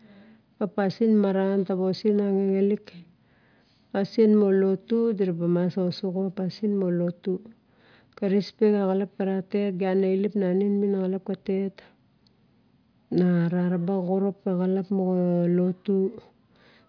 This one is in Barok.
a pasin marn tabosena kekelink pasin moga loto dira ba musa osog a pasin moga lawto ka respect xigalap ka re tetgu na ro a lep minin a rakalep ka tet giana rolep mine a raga lep ka tet na nareba korop kagalap moga lotu